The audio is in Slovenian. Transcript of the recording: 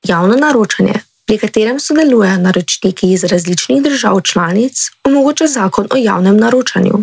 Javno naročanje, pri katerem sodelujejo naročniki iz različnih držav članic, omogoča zakon o javnem naročanju.